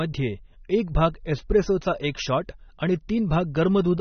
मध्ये एक भाग एस्प्रेसोचा एक शॉट आणि तीन भाग गर्म दूध